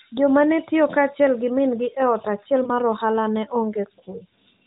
Jomanetiyo kaachiel gi min gi e ot achiel mar ohala ne onge kwe.